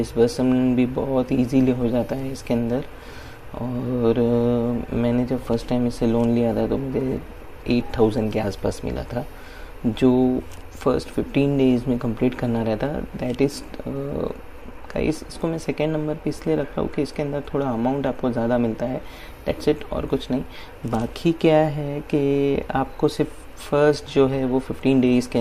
disbursement भी बहुत easily हो जाता है इसके अंदर और मैंने जब फर्स्ट टाइम इससे लोन लिया था तो मुझे एट थाउजेंड के आसपास मिला था जो फर्स्ट फिफ्टीन डेज में कंप्लीट करना रहता दैट इज़ का इस इसको मैं सेकेंड नंबर पे इसलिए रख रहा हूँ कि इसके अंदर थोड़ा अमाउंट आपको ज़्यादा मिलता है डेट्स इट और कुछ नहीं बाकी क्या है कि आपको सिर्फ फर्स्ट जो है वो फिफ्टीन डेज़ के